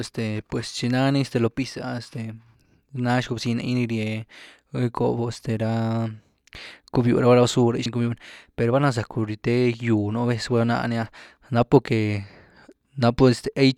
pues este tchi nany lo piz’e ah este, nax gób-ziny gi ni rye gyndoobu este ra, cubyw ra balra baser’e, ni cubywn, per valna zacku ryw’té gýw nú vez gulá naaniah nápu que napu este ah